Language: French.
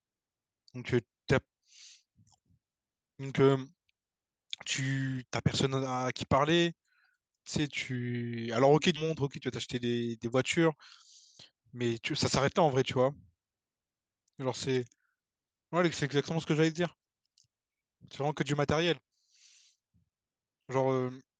Donc, euh, t'as, donc, euh, tu t'as personne à, à qui parler. Tu sais, tu... Alors, ok, tu montres, ok, tu vas t'acheter des, des voitures, mais tu... ça s'arrête là en vrai, tu vois. Genre, c'est ouais, c'est exactement ce que j'allais te dire. C'est vraiment que du matériel. Genre, euh,